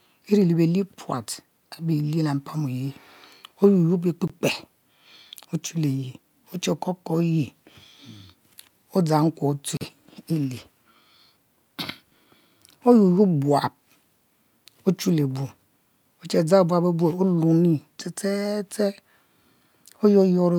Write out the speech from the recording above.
iri le belie puat le mpam oyie oyoh yob e'kpeke, ochuwue yi roche kuo kuo yi odzang nkue otue oyob yob buab ochulebu oche dzang buob abue oluni ste ste ste oyor yor